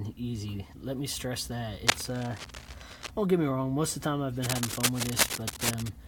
easy. Let me stress that it's. Uh, well, get me wrong. Most of the time, I've been having fun with this, but um,